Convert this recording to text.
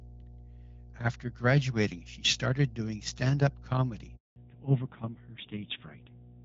After graduating she started doing stand-up comedy to overcome her stage-fright.